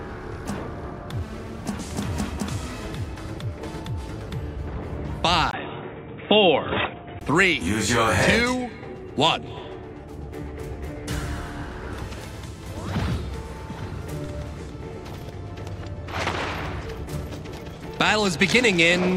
Five, four, three, Use your head. two, one. Battle is beginning in